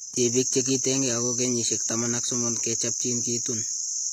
Tipik chekitenge oko ngeyisiek 13 kechapchin kitun